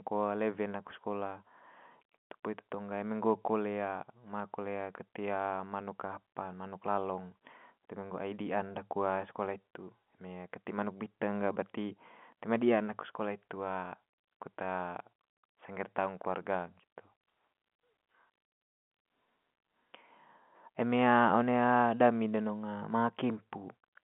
ko lewe'n daku sekola. Poli itu tong ga eme nggo kole ma kole keti manuk apa manuk lalong nggo ai dia'n daku sekola hitu. Eme keti manuk miteng ga barti toe ma dia'n daku sekola itu kut sangge'r taung keluarga nggitu. Eme one dami danong ma kempu,